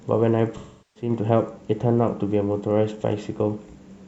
but when I approached to help it turned out to be a motorised bicycle